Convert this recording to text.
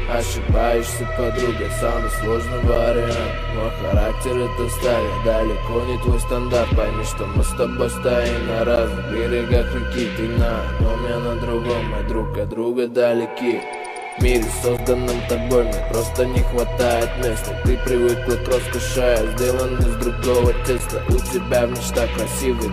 Ошибаешься, подруга Самый сложный вариант Мой характер это стая Далеко не твой стандарт Пойми, что мы с тобой стоим на разных берегах реки Ты на одном, я на другом Мы друг от друга далеки мире, созданном тобой Мне просто не хватает места Ты привыкла к роскоши, а сделан из другого теста У тебя в мечта красивый